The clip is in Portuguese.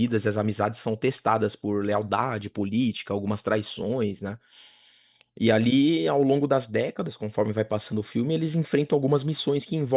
vidas e as amizades são testadas por lealdade política, algumas traições, né? E ali, ao longo das décadas, conforme vai passando o filme, eles enfrentam algumas missões que